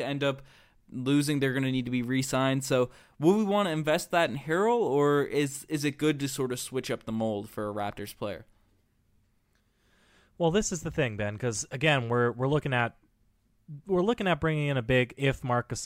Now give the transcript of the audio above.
end up losing. They're going to need to be re signed. So, will we want to invest that in Harrell, or is, is it good to sort of switch up the mold for a Raptors player? Well, this is the thing, Ben, because again, we're, we're looking at we're looking at bringing in a big if Marc